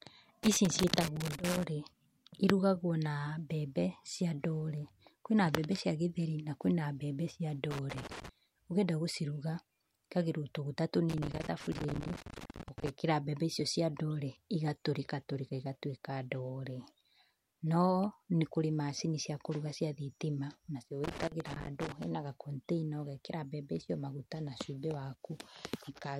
Ici ciĩtagwo ndoore, irugagwo na mbembe cia ndoore. Kwĩna mbembe cia gĩtheri na kwĩna mbembe cia ndoore. Ũngĩenda gũciruga, gwĩkagĩrwo tũguta tũnini gathaburia-inĩ, ũgekĩra mbembe icio cia ndoore, igatũrika tũrika igatuĩka ndoore. No nĩkũrĩ macini cia kũruga cia thitima, nacio wĩkagĩra handũ hena gakontĩina ugekĩra mbembe icio , maguta na cubĩ waku,